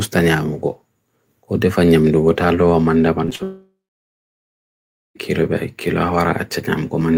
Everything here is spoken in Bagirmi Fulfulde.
usta nyam uko, kode fanyam nigot alo wa mandaban sosai, kiru beha kila warahach nyam uko